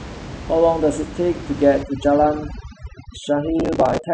how long does it take to get to Jalan Shaer by